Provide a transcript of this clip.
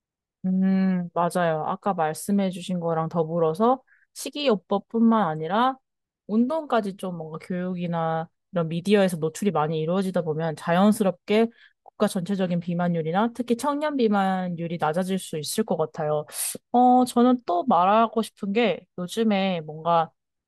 음, 맞아요. 아까 말씀해 주신 거랑 더불어서 식이요법뿐만 아니라 운동까지 좀 뭔가 교육이나 이런 미디어에서 노출이 많이 이루어지다 보면 자연스럽게 국가 전체적인 비만율이나 특히 청년 비만율이 낮아질 수 있을 것 같아요. 어, 저는 또 말하고 싶은 게 요즘에 뭔가